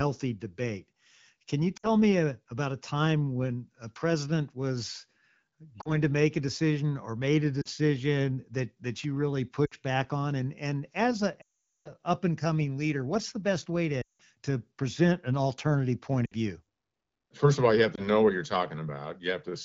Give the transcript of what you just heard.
healthy debate. Can you tell me a, uh, about a time when a president was going to make a decision or made a decision that that you really push back on and and as a up and coming leader what's the best way to to present an alternative point view first of all you have to know what you're talking about you have to